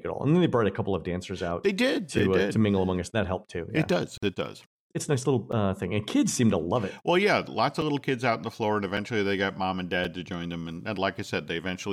it all. And then they brought a couple of dancers out. They did. To, they did. Uh, to mingle among us. That helped too. Yeah. It does. It does it's a nice little uh, thing, and kids seem to love it. Well, yeah, lots of little kids out on the floor, and eventually they got mom and dad to join them. And, and like I said, they eventually